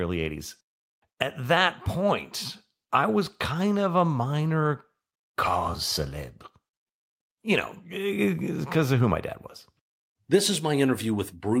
early 80s, at that point, I was kind of a minor cause celebre you know, because of who my dad was. This is my interview with